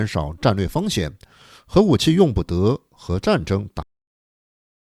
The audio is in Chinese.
少战略风险，核武器用不得，核战争打